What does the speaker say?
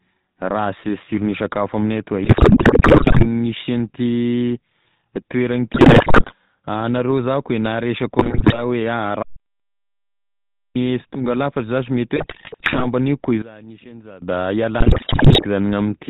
rasy e sirone sakafognay etoa, efa dimy tao avao e gn'isian'ity toerany ity zay, fa anareo za koa e naharesako an'izao hoe aha gne sy tonga lafatry zash mety hoe sambagny eky za nisy anza fa ialagny signy eky gn'amty.